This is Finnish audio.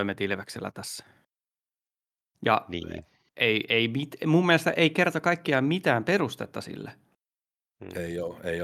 Ilveksellä tässä. Ja niin. ei, ei, mun mielestä ei kerta kaikkiaan mitään perustetta sille. Hmm. Ei ole, ei